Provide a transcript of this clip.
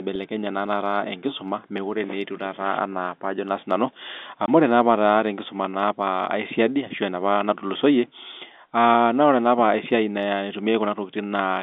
nibelekenye enkisuma mekure etieu enaa apa amu ore naa apa tenkisuma esidai ashu enapa natulusoyie naa ore apa esiai naitumiai Kuna tokitin naa